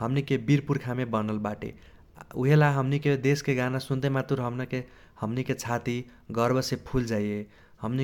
हमनिके बीर पुर्खामे बनल बाटे। आ ऊहेल हमनिके देशके गाना सुनते मातुर हमनिके छाती गर्बसे फुल जाइए। हमनिके